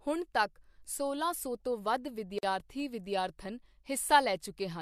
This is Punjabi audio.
ਹੁਣ ਤੱਕ ਸੋਲਾਂ ਸੌ ਤੋਂ ਵਧ ਵਿਦਿਆਰਥੀ ਵਿਦਿਆਰਥਨਾ ਹਿੱਸਾ ਲੈ ਚੁੱਕੇ ਹਨ।